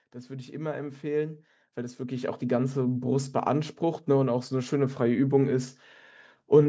Das würde ich immer empfehlen, weil das wirklich auch die ganze Brust beansprucht, ne, und auch so eine schöne freie Übung ist. Und